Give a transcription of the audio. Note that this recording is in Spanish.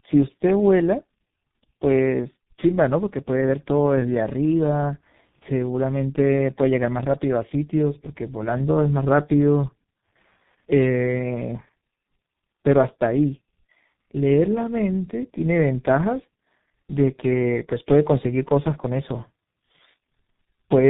si usted vuela pues chimba, ¿no? Porque puede ver todo desde arriba, seguramente puede llegar más rápido a sitios, porque volando es más rápido, eh, pero hasta ahí. Leer la mente tiene ventajas de que pues puede conseguir cosas con eso, puede